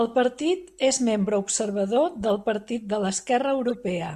El partit és membre observador del Partit de l'Esquerra Europea.